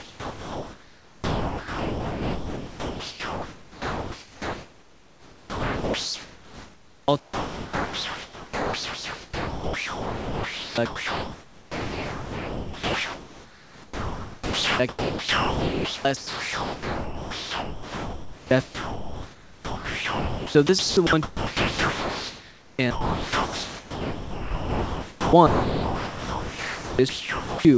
worldview, we weren't created by anybody. We just came up out of a, a mindless, ultimately purposeless p- process of evolution by natural selection acting on random mutation. Uh, and so that gives human beings less intrinsic value than, say, um, definitely than than Christianity. So this is the one, two, three, four test, and I'll just go through this quickly. You have it in your handout. The the one and one, two, three, four is truth. What is truth? The two,